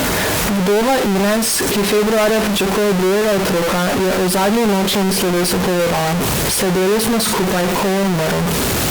Vdova Ines, ki februarja pričakuje drugega otroka, je o zadnji noči in slovesu povedala: "Sedeli smo skupaj, ko je umrl.